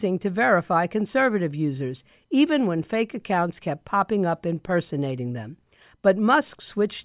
to verify conservative users, even when fake accounts kept popping up impersonating them but Musk switched